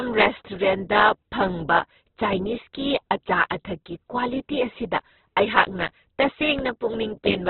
ꯔꯦꯁꯇꯨꯔꯦꯟꯗ ꯐꯪꯕ ꯆꯥꯏꯅꯤꯁꯀꯤ ꯑꯆꯥ ꯑꯊꯛꯀꯤ ꯀ꯭ꯋꯥꯂꯤꯇꯤ ꯑꯁꯤꯗ ꯑꯩꯍꯥꯛꯅ ꯇꯁꯦꯡꯅ ꯄꯨꯛꯅꯤꯡ ꯄꯦꯟꯕ